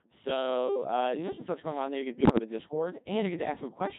So, uh, you know, some stuff's going on there. You get to be part of the Discord and you get to ask a question,